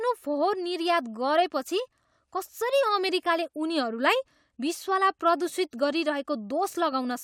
फोहोर निर्यात गरेपछि कसरी अमेरिकाले उनीहरूलाई विश्वलाई प्रदूषित गरिरहेको दोष लगाउन